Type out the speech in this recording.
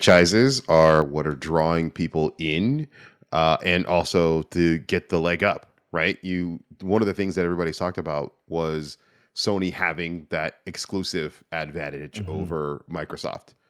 franchises are what are drawing people in, uh, and also to get the leg up. Right? You one of the things that everybody's talked about was Sony having that exclusive advantage mm-hmm. over Microsoft